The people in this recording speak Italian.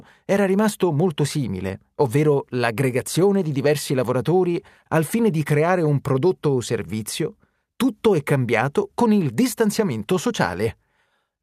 era rimasto molto simile, ovvero l'aggregazione di diversi lavoratori al fine di creare un prodotto o servizio, tutto è cambiato con il distanziamento sociale.